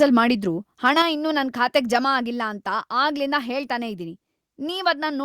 ಮಾಡಿದ್ರೂ ಹಣ ಇನ್ನೂ ನನ್ ಖಾತೆಗ್ ಜಮಾ ಆಗಿಲ್ಲ ಅಂತ ಆಗ್ಲಿಂದ ಹೇಳ್ತನೇ ಇದೀನಿ, ನೀವದ್ನ